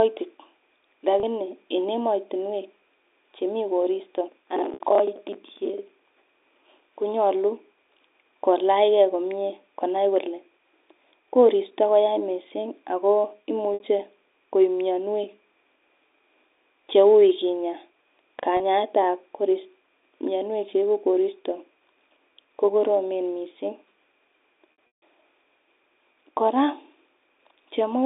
koitit lakini en emotunwek chemii koristo anan koitityet konyolu kolachgee komie konai kole koristo koya missing ako imuche koib mionwek cheui kinya, kanyaetab korist mionwek cheibu koristo ko koromen mising koraa